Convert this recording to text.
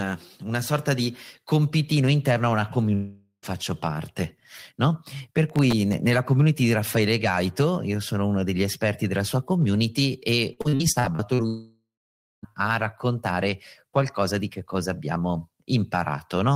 una sorta di compitino interno a una community faccio parte, no? Per cui ne, nella community di Raffaele Gaito, io sono uno degli esperti della sua community e ogni sabato lui a raccontare qualcosa di che cosa abbiamo imparato, no?